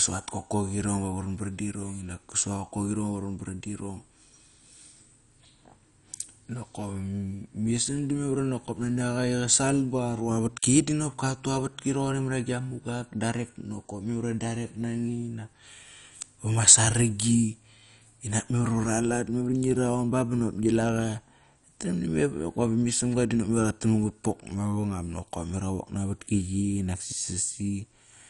su at kokoqirong iva varvar dirong inak kasu aqokkoqirong varbaran dirong. Nakop ama isam di memar ive nani aqa i aqasal baqaru a vatki yi di nakop karu avatki yi maragi amuga darek nakop karu avatki yi maragi amuga darek nakop, memar iva darek nange nak vama saragi inak memar iva varalat, memar iva ngi raun ba ba ngi laqa. Ngia tram nama isamga da nakop qatram qat pok mavangam nakop memar iva qavok na avatki qi nak si